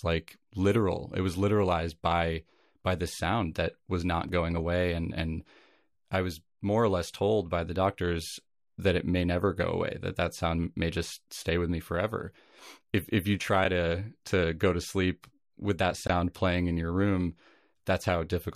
like literal it was literalized by by the sound that was not going away and and i was more or less told by the doctors that it may never go away that that sound may just stay with me forever if if you try to to go to sleep with that sound playing in your room that's how difficult